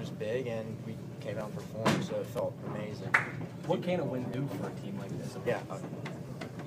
was big and we came out and performed, so it felt amazing. What can a win do for a team like this? A Yeah, uh,